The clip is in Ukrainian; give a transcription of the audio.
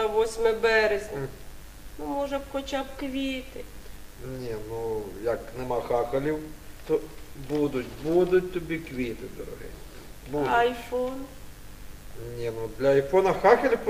8 березня. Ну, може б хоча б квіти. Ну, ні, ну як нема хакалів, то будуть, будуть тобі квіти, дорогі. Айфон. Ні, ну для айфона хакель